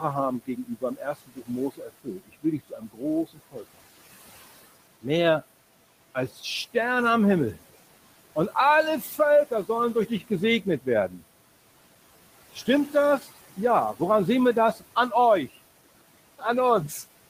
Abraham gegenüber im ersten Buch Mose erfüllt. Ich will dich zu einem großen Volk machen. Mehr als Sterne am Himmel. Und alle Völker sollen durch dich gesegnet werden. Stimmt das? Ja. Woran sehen wir das? An euch. An uns.